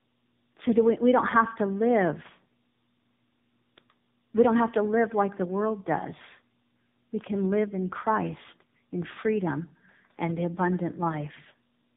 So do we, we don't have to live. We don't have to live like the world does. We can live in Christ, in freedom, and the abundant life.